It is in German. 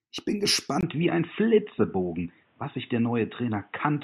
Ich bin gespannt wie ein Flitzebogen, was sich der neue Trainer Kant